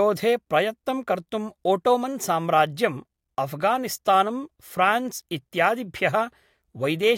विरोधे प्रयत्नं कर्तुम् ओटोमन् साम्राज्यं, अफ़्घानिस्तानं, फ्रान्स् इत्यादिभ्यः